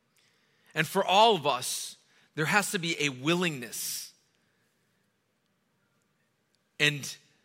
And for all of us, there has to be a willingness and